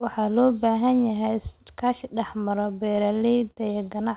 Waxaa loo baahan yahay iskaashi dhex mara beeralayda iyo